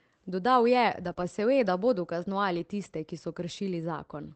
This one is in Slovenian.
Dodal je, da pa seveda bodo kaznovali tiste, ki so kršili zakon.